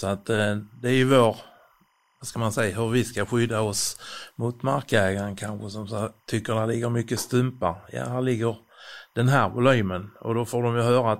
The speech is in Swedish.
att eh, det är ju vår, vad ska man säga, hur vi ska skydda oss mot markägaren kanske som tycker det ligger mycket stumpar. Ja, här ligger den här volymen och då får de ju höra att